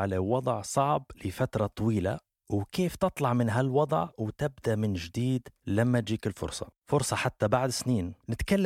على وضع صعب لفترة طويلة وكيف تطلع من هالوضع وتبدا من جديد لما تجيك الفرصه، فرصه حتى بعد سنين، نتكلم